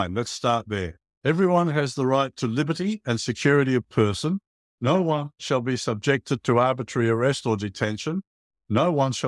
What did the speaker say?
Let's start there. Everyone has the right to liberty and security of person. No one shall be subjected to arbitrary arrest or detention. No one shall